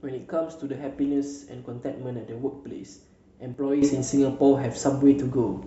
when it comes to the happiness and contentment at the workplace employees in Singapore have some way to go